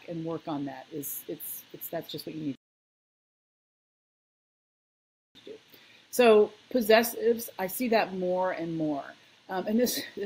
and work on that is it's it's that's just what you need to do. So possessives, I see that more and more. Um, and this,